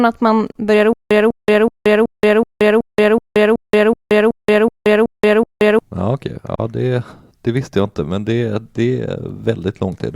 att man börjar Ja, okej. Okay. Ja, det det visste jag inte, men det, det är väldigt lång tid.